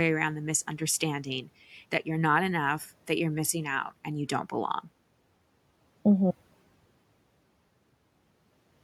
around the misunderstanding that you're not enough that you're missing out and you don't belong mm-hmm.